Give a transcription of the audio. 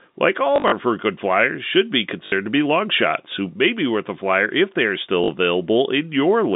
like all of our frequent flyers, should be considered to be long shots who may be worth a flyer if they are still available in your